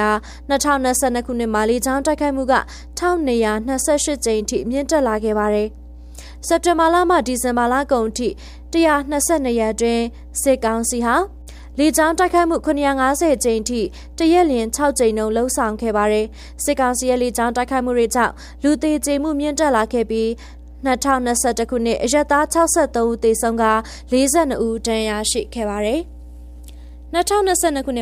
ာ2022ခုနှစ်မှာလေကြောင်းတိုက်ခိုက်မှုက1228ကြိမ်ထိမြင့်တက်လာခဲ့ပါတယ်။စက်တင်ဘာလမှဒီဇင်ဘာလကုန်ထိ122ရက်အတွင်းစစ်ကောင်စီဟာလေကြောင်းတိုက်ခိုက်မှု950ကြိမ်ထိတရက်လျင်6ကြိမ်နှုန်းလှုံ့ဆော်ခဲ့ပါတယ်။စစ်ကောင်စီရဲ့လေကြောင်းတိုက်ခိုက်မှုတွေကြောင့်လူသေကြေမှုမြင့်တက်လာခဲ့ပြီး2021ခုနှစ်အရက်သား63ဦးသေဆုံးက42ဦးဒဏ်ရာရှိခဲ့ပါတယ်။2022ခုနှ